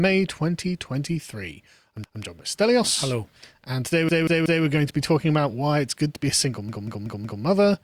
May, 2023. I'm John Mistelios. Hello. And today we're going to be talking about why it's good to be a single mother,